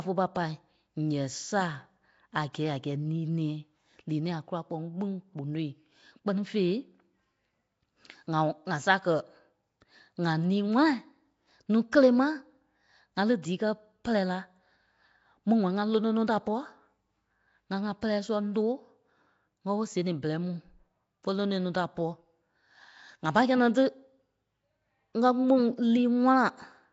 fé pâi pâi ǹyɛɛ sâa a gɛ̂i a gɛ́ɛ ńii é nɛ̃ɛ, lii nɛ̃ɛ a kûla kpɔ́ ŋ́gbîŋ kponôi. Kpɛ́ni fêi ŋa wa- ŋa sâa kɛ̀ ŋa ńii ŋwana núu kélee ma, ŋá lí díi kɛ́ pɛrɛi lá ḿve ŋ̀wɛlii ŋá lóno núu da pɔ́, ŋá ŋá pɛ́rɛi sɔ̃ŋ tóo ŋ́gɛ ɓo sèe ni bɛ́rɛi mu fé lonoi núu da pɔ́. ŋa pâi kɛ̂i nɔ́ tí ŋ́gɛ kpîŋ líi ŋwana,